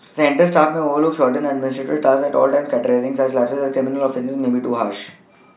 centre staff may overlook certain administrative tasks at times and categorising such lapses as criminal offences may be too harsh